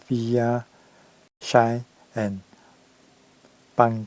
Syafiqah Shah and